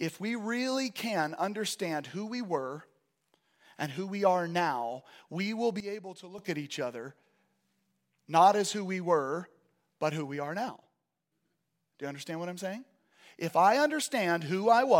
If we really can understand who we were and who we are now, we will be able to look at each other not as who we were, but who we are now. Do you understand what I'm saying? If I understand who I